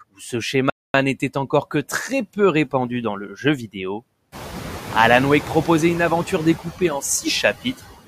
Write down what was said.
où ce schéma n'était encore que très peu répandu dans le jeu vidéo, Alan Wake proposait une aventure découpée en six chapitres